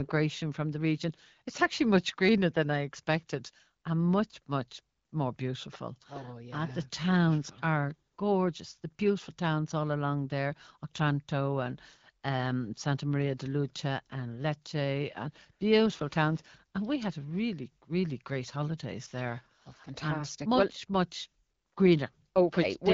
emigration from the region, it's actually much greener than I expected and much, much more beautiful. Oh, yeah. And the towns beautiful. are gorgeous, the beautiful towns all along there, Otranto and um, Santa Maria di Leuca and Lecce and beautiful towns. And we had a really, really great holidays there. Oh, fantastic. much, well, much greener. Okay, which well,